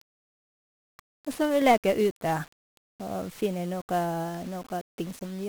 Og så vi leker ute og finner nokka nokka ting som vi